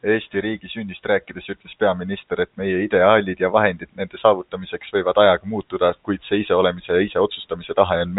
Eesti riigi sünnist rääkides ütles peaminister, et meie ideaalid ja vahendid nende saavutamiseks võivad ajaga muutuda, kuid see iseolemise ja ise otsustamise tahe on